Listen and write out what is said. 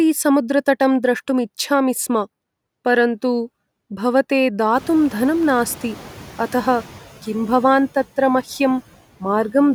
नार्मण्डीसमुद्रतटं द्रष्टुम् इच्छामि स्म, परन्तु भवते दातुं धनं नास्ति, अतः किं भवान् तत्र मह्यं मार्गं